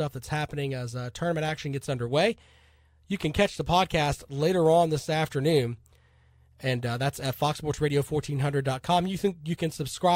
that's happening as uh, tournament action gets underway. You can catch the podcast later on this afternoon, and uh, that's at foxsportsradio1400.com. You think you can subscribe